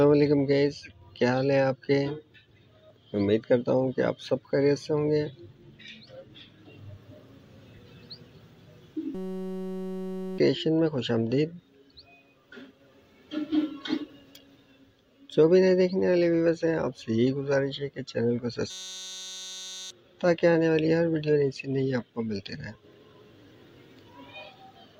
अस्सलाम गैस क्या हाल है आपके उम्मीद करता हूँ कि आप सब खैरियत से होंगे क्रिएशन में खुश आमदीद जो भी नए देखने वाले व्यूवर्स हैं आपसे यही गुजारिश है कि चैनल को सब्सक्राइब ताकि आने वाली हर वीडियो ऐसी नहीं आपको मिलती रहे